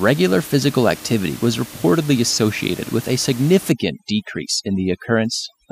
Regular physical activity was reportedly associated with a significant decrease in the occurrence